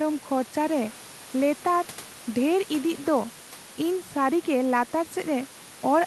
ᱠᱷᱚᱨᱪᱟ ᱨᱮ ᱞᱮᱛᱟᱲ ᱰᱷᱮᱨ ᱤᱫᱤᱜ ᱫᱚ ᱤᱧ ᱥᱟᱹᱨᱤᱜᱮ ᱞᱟᱛᱟᱨ ᱥᱮᱡᱽᱼᱮ ᱚᱨ